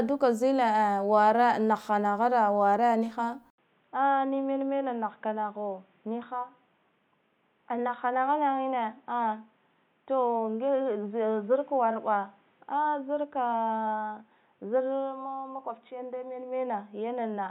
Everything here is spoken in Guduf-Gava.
ka zile a ware a nahna naha ra ware niha a ni men mena mahka naho niha a nahha naha nahine a to ngai zirka warɓa zirka zir makobchi yanda men mena yana naka